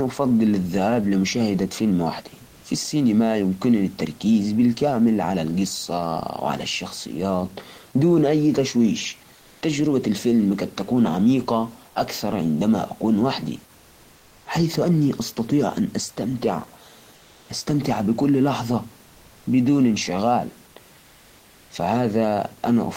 أفضل أروح أشوف فيلم وحدي لأنه أحس إنه فيه متعه في مشاهدة الفيلم بطريقتي الخاصة ممكن أستمتع بالجو وأركز على القصة بدون أي إزعاج بينما تناول الغداء وحدي يكون شوي ممل وأحب أشارك اللحظة مع أحد وأتناقش معه